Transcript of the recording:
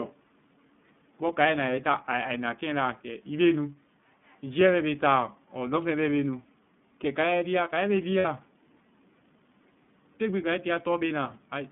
lɔ. Bɔ kaiɛ na a yɛ i taa, ai na keŋla, kɛ i be nu. Jiiɛ bɛ be taaɔ. ɔɔ lɔŋfeŋ bɛ be nu. Kɛ kaiɛ yɛ i dia? Kaiɛ be ii dia. Te gbi kaiɛ tii tɔ be na. Kaiɛ,